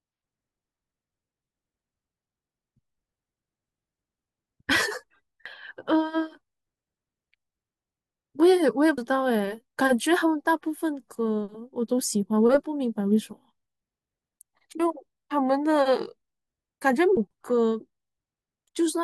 呃，我也我也不道诶，感觉他们大部分歌我都喜欢，我也不明白为什就他们的感觉首歌，就算